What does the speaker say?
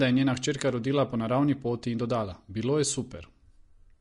da je njena hčerka rodila po naravni poti in dodala: "Bilo je super.